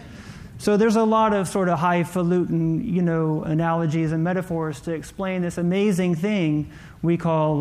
So there's a lot of sort of highfalutin, you know, analogies and metaphors to explain this amazing thing we call